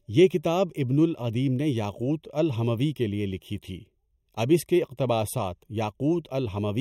یہ کتاب اِبنُ العَدِیم نے یاقوت الْحَمَوِی کے لیے لکھی تھی، اب اِس کے اِقتباسات یاقوت الحَمَوِی